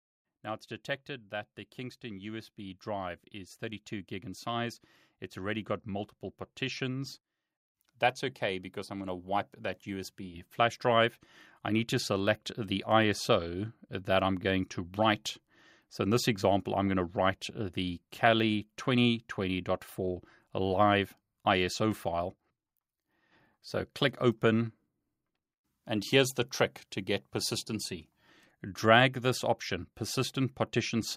Now it's detected that the Kingston USB drive is 32 gig in size. It's already got multiple partitions. That's okay because I'm going to wipe that USB flash drive. I need to select the ISO that I'm going to write so in this example, I'm going to write uh, the Kali 2020.4 live ISO file. So click open. And here's the trick to get persistency. Drag this option, persistent partition